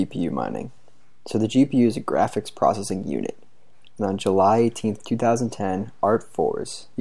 GPU mining. So the GPU is a graphics processing unit. And on July 18th, 2010, ArtForz,